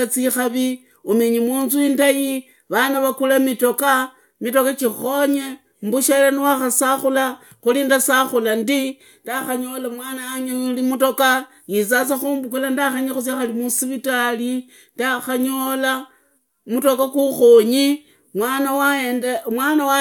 zikavi, umenyi munzu indai, rana ragule midoga, midogo chikukonye, mbushere mwakasakura kari ndasakura ndi, ndakunyora mwana wanje unyoli mudokaizaaza kumbukula khari nindenga kuzia musivitali ndakangola mudoga gukhongi mwanawa, mwanawa